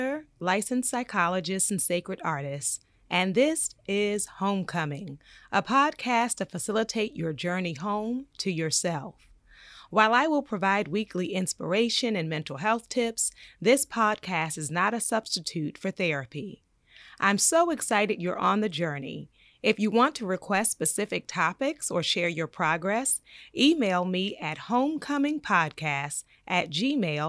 licensed psychologist, and sacred artist. And this is Homecoming, a podcast to facilitate your journey home to yourself. While I will provide weekly inspiration and mental health tips, this podcast is not a substitute for therapy. I'm so excited you're on the journey. If you want to request specific topics or share your progress, email me at homecomingpodcast at